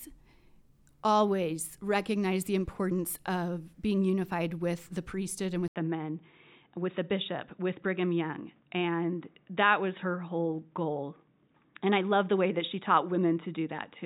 always recognized the importance of being unified with the priesthood and with the men, with the bishop, with Brigham Young. And that was her whole goal. And I love the way that she taught women to do that